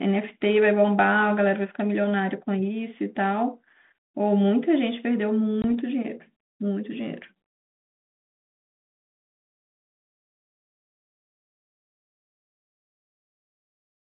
NFT vai bombar, a galera vai ficar milionário com isso e tal. Ou muita gente perdeu muito dinheiro, muito dinheiro.